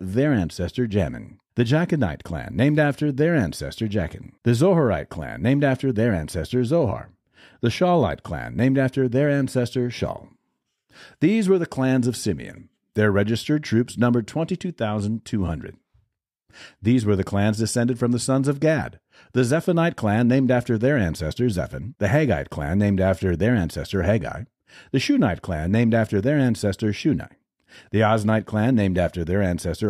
their ancestor Jamin, the Jachinite clan, named after their ancestor Jachin, the Zoharite clan, named after their ancestor Zohar, the Shaulite clan, named after their ancestor Shaul. These were the clans of Simeon. Their registered troops numbered 22,200. These were the clans descended from the sons of Gad. The Zephonite clan, named after their ancestor Zephon, the Haggite clan, named after their ancestor Haggai, the Shunite clan, named after their ancestor Shuni, the Oznite clan, named after their ancestor